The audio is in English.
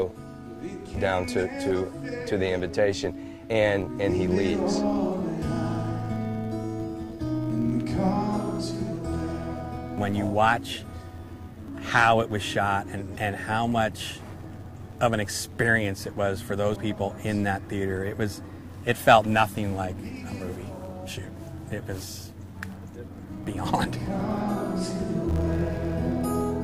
down to, to, to the invitation and, and he leaves. When you watch how it was shot and, and how much of an experience it was for those people in that theater, it was, it felt nothing like a movie shoot. It was beyond.